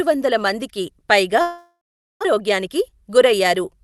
ఆరువందల మందికి పైగా అనారోగ్యానికిి గురయ్యారు.